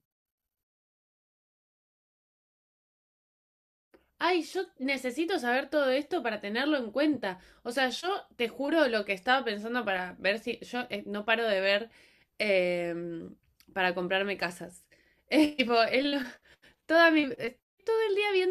Ay, yo necesito saber todo esto para tenerlo en cuenta. O sea, yo te juro lo que estaba pensando para ver si yo eh, no paro de ver eh, para comprarme casas. Eh, tipo, es lo- toda mi, eh, todo el día